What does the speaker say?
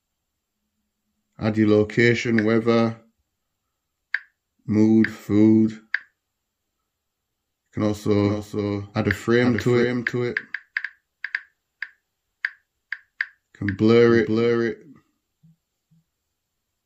add your location weather mood, food. You can also add a frame to it. You can blur it.